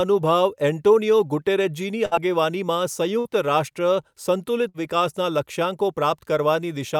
મહાનુભવ Antonio ગુટેરેજ઼જીની આગેવાનીમાં સંયુક્ત રાષ્ટ્ર સંતુલિત વિકાસના લક્ષ્યાંકો પ્રાપ્ત કરવાની